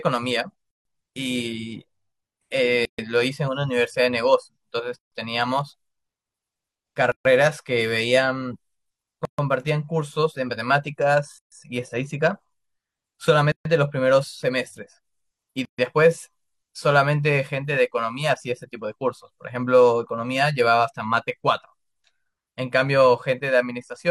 economía y eh, lo hice en una universidad de negocios. Entonces teníamos carreras que veían, compartían cursos de matemáticas y estadística solamente los primeros semestres. Y después solamente gente de economía hacía ese tipo de cursos. Por ejemplo, economía llevaba hasta mate 4. En cambio, gente de administración